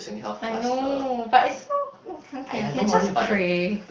I know but it's so can you can just pray